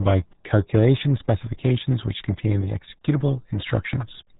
by Calculation Specifications, which contain the executable instructions.